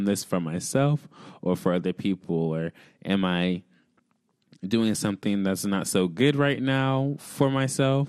this for myself or for other people or am i doing something that's not so good right now for myself?